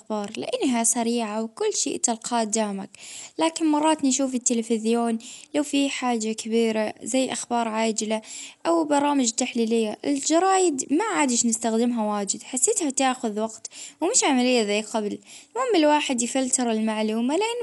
وانستغرام اه لأنها سريعة في توصيل المعلومة